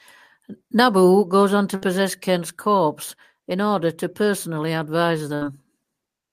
Nabu goes on to possess Kent's corpse in order to personally advise them.